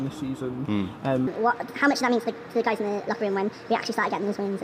this season. Mm. Um, what how much did that mean to the to the guys in the locker room when we actually started getting those wins